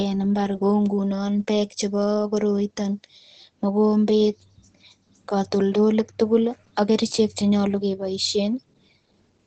en imbar kou ngunon pek chebo koroiton, mokombet, katultilit tugul ak kerchek chenyalu kepoishe